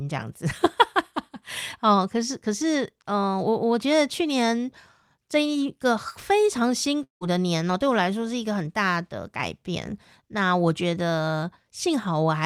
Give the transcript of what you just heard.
这样子。哦，可是可是，嗯，我我觉得去年。这一个非常辛的年哦，对我来说是一个很大的改变。那我觉得幸好我还